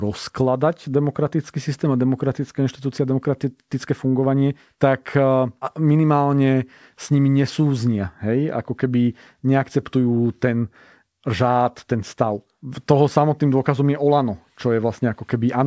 rozkladať demokratický systém a demokratické inštitúcie a demokratické fungovanie, tak e, minimálne s nimi nesúznia. Hej? Ako keby neakceptujú ten žád, ten stav. Toho samotným dôkazom je Olano, čo je vlastne ako keby